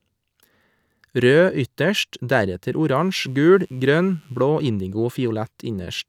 Rød ytterst, deretter oransje, gul, grønn, blå, indigo og fiolett innerst.